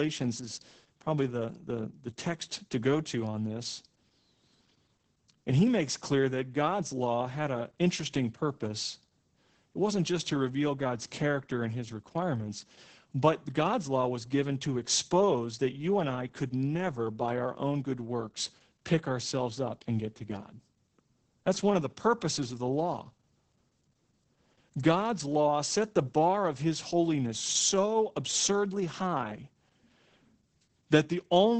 Galatians is probably the, the, the text to go to on this. And he makes clear that God's law had an interesting purpose it wasn't just to reveal God's character and his requirements, but God's law was given to expose that you and I could never, by our own good works, pick ourselves up and get to God. That's one of the purposes of the law. God's law set the bar of his holiness so absurdly high that the only